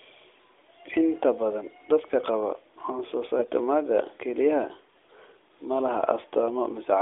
Inta badan dadka qaba oncocytomaga kelyaha ma laha astamo mise